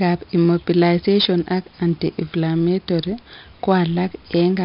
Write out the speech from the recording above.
ab immobilization ak anti inflammatory ko alak en